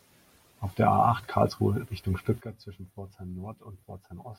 Auf der A-acht, Karlsruhe Richtung Stuttgart, zwischen Pforzheim-Nord und Pforzheim-Ost